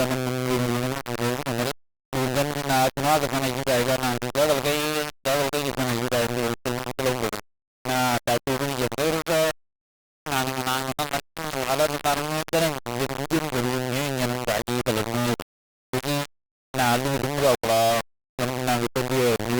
lamar ngamu yu mulu agənaw maday, lugungə na gamundə dunugə danayyu ga gagalgaygə dannay mbaga guku law mbagau ataya fuwaggu dieya ngagərak, nganu ngagə na’al nacebu naru ngwə dangsə gigan guwunjaru ngwə aligagu, yoyun gyen ngə aji halla muya gərə, gəji na lugu dumu ga gamundə nangə fandiya gə məgw